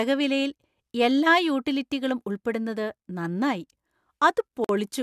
വിലയിൽ എല്ലാ യൂട്ടിലിറ്റികളും ഉൾപ്പെടുന്നത് നന്നായി. അത് പൊളിച്ചു.